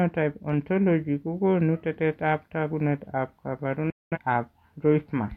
Phenotype ontology kogonu tetet ab tagunet ak kabarunaik ab Roifman